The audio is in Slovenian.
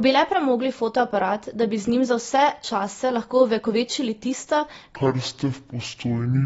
bi le premogli fotoaparat, da bi z njim za vse čase lahko ovekovečili tisto, kar ste v Postojni